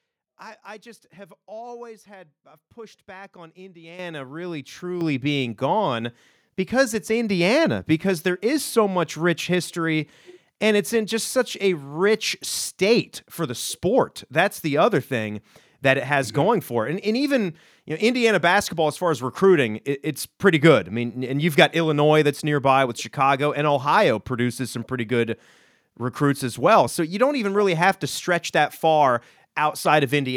I, I just have always had I've uh, pushed back on Indiana really truly being gone because it's Indiana, because there is so much rich history and it's in just such a rich state for the sport. That's the other thing that it has mm-hmm. going for it. And, and even you know, Indiana basketball, as far as recruiting, it, it's pretty good. I mean, and you've got Illinois that's nearby with Chicago, and Ohio produces some pretty good recruits as well. So you don't even really have to stretch that far outside of